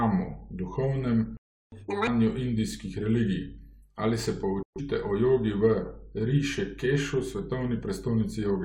duhovnem domovanju indijskih religij, ali se poučite o jogi v Rišikešu, svetovni prestolnici joge.